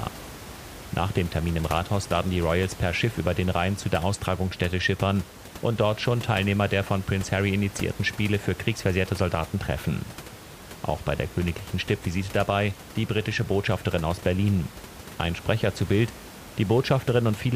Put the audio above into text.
Nach dem Termin im Rathaus werden die Royals per Schiff über den Rhein zu der Austragungsstätte schippern und dort schon Teilnehmer der von Prince Harry initiierten Spiele für kriegsversehrte Soldaten treffen. Auch bei der königlichen Stippvisite dabei die britische Botschafterin aus Berlin. Ein Sprecher zu Bild, die Botschafterin und viele